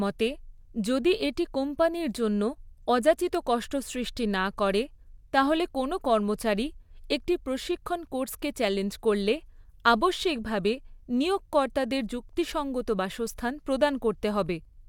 মতে, যদি এটি কোম্পানির জন্য অযাচিত কষ্ট সৃষ্টি না করে তাহলে কোনও কর্মচারী একটি প্রশিক্ষণ কোর্সকে চ্যালেঞ্জ করলে আবশ্যিকভাবে নিয়োগকর্তাদের যুক্তিসঙ্গত বাসস্থান প্রদান করতে হবে।